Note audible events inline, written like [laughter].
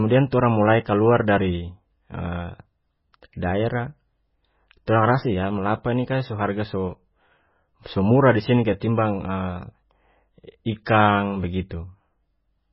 kemudian torang mulai kaluar dari [hesitation] daerah tong rasa ayam lalapan ini kaya so harga so-so murah di sini ketimbang [hesitation] ikang begitu